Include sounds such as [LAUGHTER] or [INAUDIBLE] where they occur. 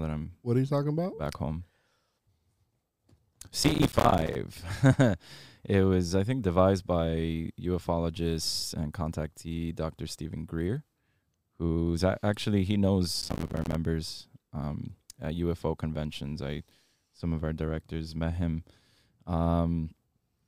that I'm What are you talking about? back home. CE5. [LAUGHS] it was, I think, devised by ufologist and contactee Dr. Steven Greer, who's a- actually, he knows some of our members um, at UFO conventions. I Some of our directors met him um,